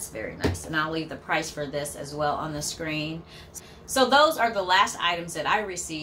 very nice. And I'll leave the price for this as well on the screen. So those are the last items that I received